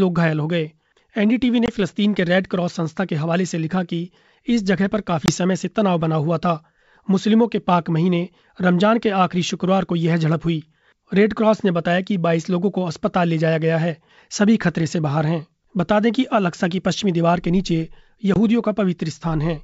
लोग घायल हो गए एनडीटीवी ने फिलिस्तीन के रेड क्रॉस संस्था के हवाले से लिखा कि इस जगह पर काफ़ी समय से तनाव बना हुआ था मुस्लिमों के पाक महीने रमजान के आखिरी शुक्रवार को यह झड़प हुई रेड क्रॉस ने बताया कि 22 लोगों को अस्पताल ले जाया गया है सभी खतरे से बाहर हैं बता दें कि अलक्सा की पश्चिमी दीवार के नीचे यहूदियों का पवित्र स्थान है